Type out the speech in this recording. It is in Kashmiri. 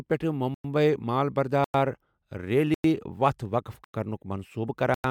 پیٹھ ممبئی مال بردار ریلہِ وتھ وقٕف کرنُک منصوبہٕ کران